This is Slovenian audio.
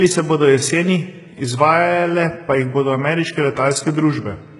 se bodo jeseni, izvajale pa jih bodo ameriške letalske družbe.